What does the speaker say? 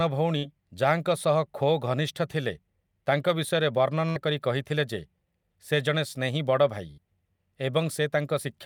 ଭଉଣୀ, ଯାହାଙ୍କ ସହ ଖୋ ଘନିଷ୍ଠ ଥିଲେ, ତାଙ୍କ ବିଷୟରେ ବର୍ଣ୍ଣନା କରି କହିଥିଲେ ଯେ ସେ ଜଣେ ସ୍ନେହୀ ବଡ଼ ଭାଇ ଏବଂ ସେ ତାଙ୍କ ଶିକ୍ଷକ,